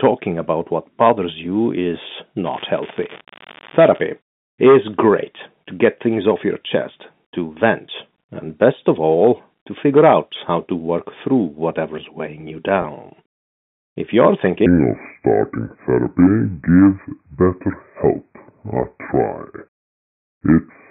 talking about what bothers you is not healthy. Therapy is great to get things off your chest, to vent, and best of all, to figure out how to work through whatever's weighing you down. If you're thinking of starting therapy, give BetterHelp a try. It's